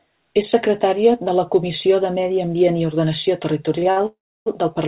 És secretària de la Comissió de Medi Ambient i Ordenació Territorial del